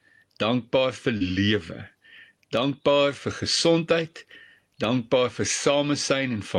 Dankbaar vir lewe. Dankbaar vir gesondheid dankbaar vir samesyn en